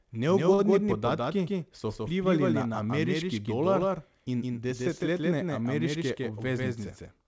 Neugodni podatki so vplivali na ameriški dolar in desetletne ameriške obveznice.